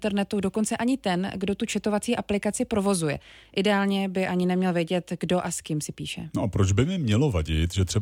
internetu, dokonce ani ten, kdo tu četovací aplikaci provozuje. Ideálně by ani neměl vědět, kdo a s kým si píše. No a proč by mi mělo vadit, že třeba